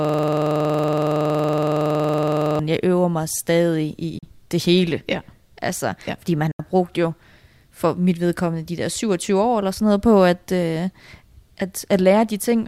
men jeg øver mig stadig i det hele. Ja. Altså, ja. fordi man har brugt jo for mit vedkommende de der 27 år eller sådan noget på at, øh, at, at lære de ting,